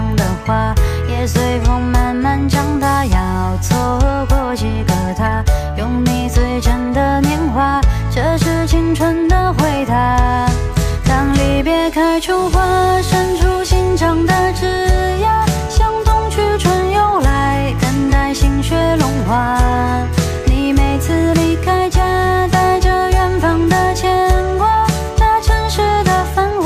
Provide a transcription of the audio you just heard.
的花，也随。风。秋花伸出新长的枝桠，向冬去春又来，等待新雪融化。你每次离开家，带着远方的牵挂，那城市的繁